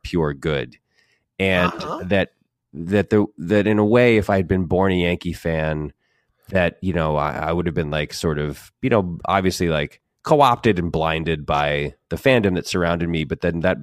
pure good, and uh-huh. that that the that in a way, if I had been born a Yankee fan, that you know I, I would have been like sort of you know obviously like co-opted and blinded by the fandom that surrounded me but then that